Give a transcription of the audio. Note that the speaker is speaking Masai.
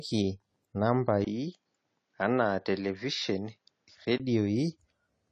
nambaai, ana televishen, irredioi